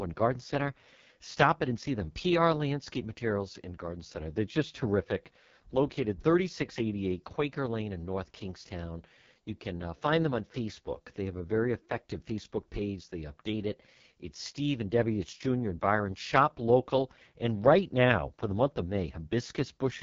one garden center. Stop it and see them. PR Landscape Materials in Garden Center. They're just terrific. Located 3688 Quaker Lane in North Kingstown. You can uh, find them on Facebook. They have a very effective Facebook page. They update it. It's Steve and Debbie, it's Junior and Byron. Shop local. And right now, for the month of May, hibiscus bushes,